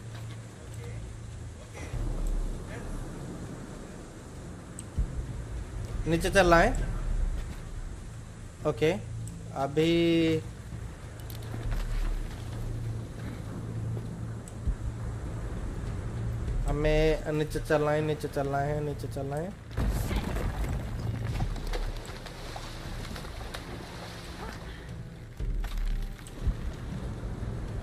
नीचे चल रहा है ओके अभी हमें नीचे चलना है नीचे चलना है नीचे चलना है